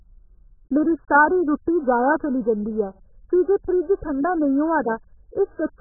मेरी सारी रुट्टी जाया चली जंदी ऐ की जे फ्रिज ठंडा नेईं होआ दा, एह् सच्चैं